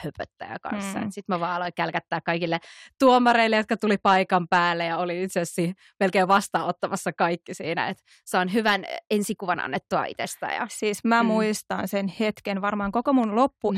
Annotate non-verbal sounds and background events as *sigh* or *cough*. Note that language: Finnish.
höpöttäjä kanssa. Mm. Sitten mä vaan aloin kälkättää kaikille tuomareille, jotka tuli paikan päälle ja oli itse asiassa melkein vastaanottamassa kaikki siinä, että saan hyvän ensikuvan annettua itsestä. Ja... Siis mä mm. muistan sen hetken varmaan koko mun *laughs*